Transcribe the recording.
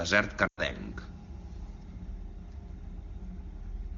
desert canadenc.